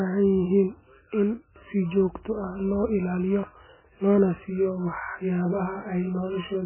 baahan yihiin in si joogto ah loo ilaaliyo loona siiyo waxyaabaha ay noloshoodu